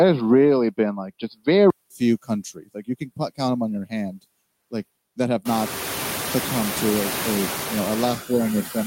there's really been like just very few countries, like you can put, count them on your hand, like that have not succumbed to a, a you know a left wing or center